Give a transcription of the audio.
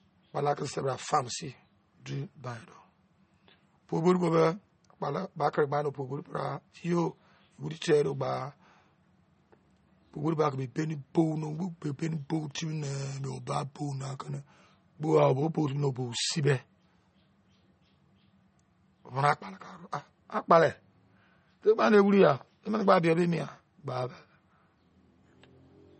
kala ke de se brah fa mu sin te do pa ro opu obiri kpo be akpale gba kere gba ke opu obiri pre feye o wiri te do ogba wiri ebi mu baini bo no baini bo timi nee me oba bo ne kene bo otu bo osi be omene akpale ka are ah akpale te ke ba me wiri ya emene gba be emi yo be emi yan? gba be